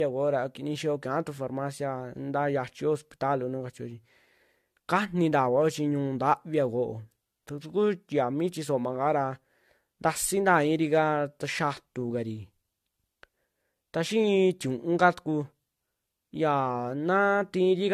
kuyoo ra ni xiyoo kuñaa tu farmacia un ta xiaxhi yoo hospital anu kachio chi, kaani ntaa kua xioo, chi ñuu ntavia kua yoo ta takuya mii tisoomaka ra ntaxii ntaa irika taa xiatuu kari, taa xii tiu'un kaa tuku xii naa tirikaao